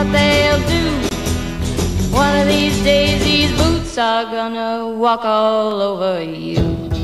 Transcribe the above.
what they'll do. One of these days, these boots are gonna walk all over you.